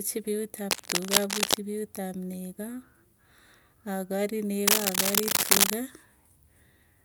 piut ap tuga apuchinepo negoo. Akarii nego akarii tuga,